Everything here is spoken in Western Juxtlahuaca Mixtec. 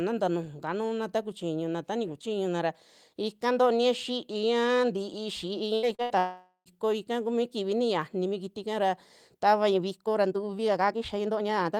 ntaa nujuka nuuna taku chiñuna ta koni kuchiñuna ra ika ntoniña xiiña, tii xiiña ika viko ika kumi kivi nixani mi kitika ra tavaña viko ra tuuvi aa ka kixaña toniña a taa